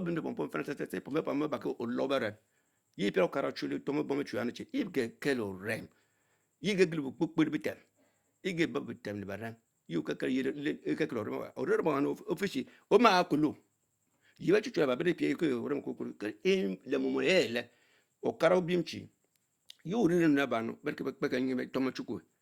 lbe eporm fins epomen beven yea biale econce bom chie yie hetkel orem, yeu gen ukpekpee le bitem, egeh bob wutem lee beren, yero keket exquie ekekel orem, orem awa ofrechie omsa Kula yeah beh chu chose leba lerie pie kie orem okulkulo lemom oyele cekara obiem chi yee wen oririe laba beriekie bekpekenjin bechukwe